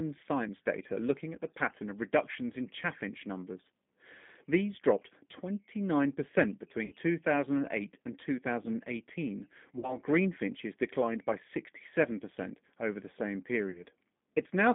science data looking at the pattern of reductions in chaffinch numbers. These dropped 29% between 2008 and 2018, while greenfinches declined by 67% over the same period. It's now